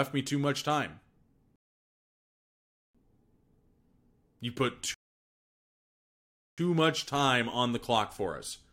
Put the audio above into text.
left me too much time. You put too much time on the clock for us.